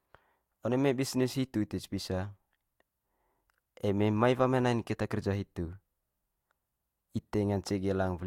One mai bisnis hitu ite sepisa eme mai wa mai nain keta kerja hitu, ite ngance gelang weli